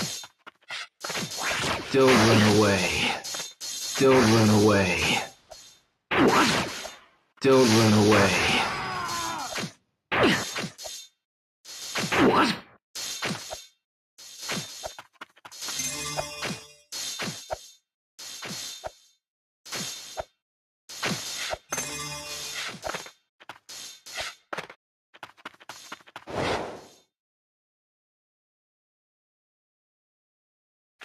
Don't run away. Don't run away. Don't run away.